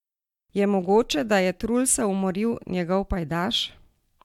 Je mogoče, da je Trulsa umoril njegov pajdaš?